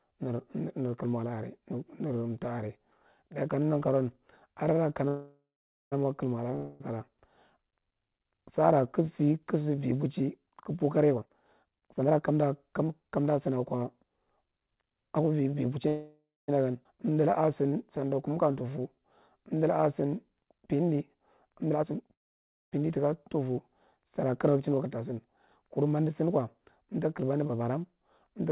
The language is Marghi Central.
nar klamola are nerti are daye ka nege nenkaroun adara kunda moko klamola kakane, sara kasi kagasive buchi kaga pur kare ko, sanda ra kamtasina ko akovi buchi ɗagan unclulka asin sanda kukmyanlufe, indulaka sanda pendi umddullaka one sin sanda pendi tikatufe sira karachi, kuru ma umdu sin ko, umta klbane babarom,